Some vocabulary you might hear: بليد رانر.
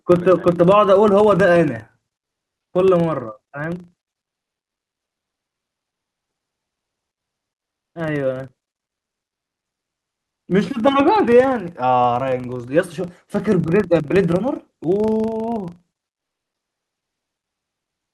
كنت كنت بقعد اقول هو ده انا كل مره فاهم ايوه مش للدرجه دي يعني اه راين جوزلي يس شو فاكر بليد بليد رانر اوه